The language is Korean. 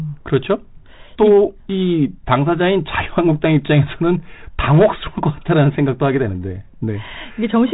그렇죠. 또이 이 당사자인 자유한국당 입장에서는 당혹스러울 것 같다라는 생각도 하게 되는데. 네. 이게